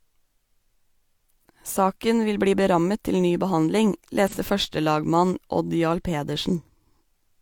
Saken vil bli berammet til ny behandling, leste førstelagmann Odd Jarl Pedersen.